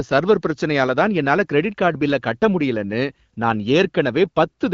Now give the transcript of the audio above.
server பிரச்சனையால தான் என்னால கிரெடிட் கார்டு பில்ல கட்ட முடியலனு நான் ஏற்கனவே பத்து